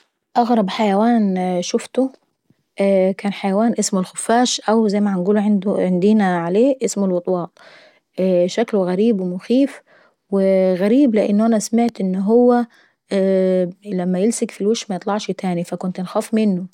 اغرب حيوان شوفته كان حيوان اسمه الخفاش او زي ما عنقوله عندو عندينا عليه الوطواط. اييه شكله غريب ومخيف وغريب لان انا سمعت ان هو لما يلسق في الوش ميطلعش تاناي فكنت انخاف منه.